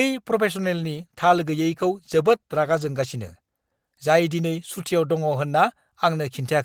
प्रफेसनेलनि थाल गैयैखौ जोबोद रागा जोंगासिनो, जाय दिनै सुथिआव दङ होन्ना आंनो खिन्थियाखैमोन।